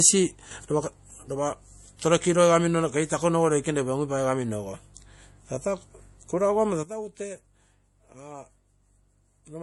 easy lopa, lopa torekiro oigamino keitakonogo loikene opengu paigaminogo tata ikorau amo tata egu tee